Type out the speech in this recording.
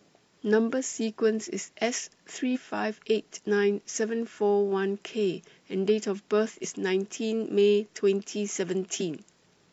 Number sequence IS S three five eight nine seven four one K and Date of birth IS nineteen May twenty seventeen